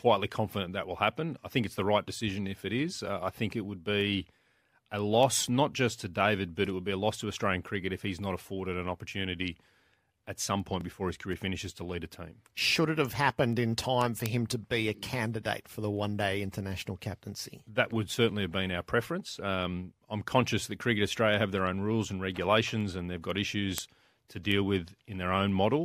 quietly confident that will happen. I think it's the right decision if it is. Uh, I think it would be a loss not just to David, but it would be a loss to Australian cricket if he's not afforded an opportunity at some point before his career finishes to lead a team. Should it have happened in time for him to be a candidate for the one day international captaincy? That would certainly have been our preference. Um, I'm conscious that Cricket Australia have their own rules and regulations and they've got issues to deal with in their own model,